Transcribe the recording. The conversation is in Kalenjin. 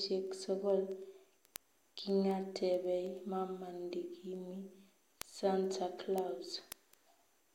sogol kingatebei mama ndikimi Santa Claus